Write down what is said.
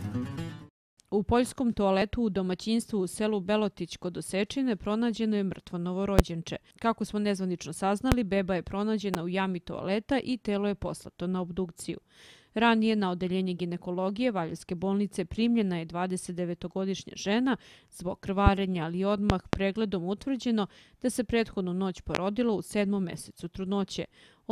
U poljskom toaletu u domaćinstvu u selu Belotić kod Osečine pronađeno je mrtvo novorođenče. Kako smo nezvanično saznali, beba je pronađena u jami toaleta i telo je poslato na obdukciju. Ranije na odeljenje ginekologije Valjevske bolnice primljena je 29-godišnja žena zbog krvarenja, ali odmah pregledom utvrđeno da se prethodnu noć porodila u sedmom mesecu trudnoće.